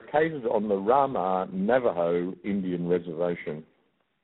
located on the Ramah Navajo Indian Reservation.